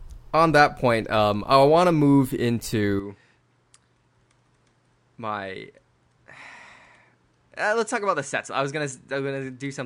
on that point, um, I want to move into my. Uh, let's talk about the sets. I was gonna I was gonna do something